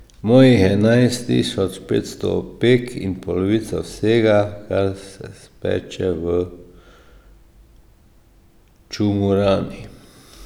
Mojih je enajst tisoč petsto opek in polovica vsega, kar se speče v čumurani.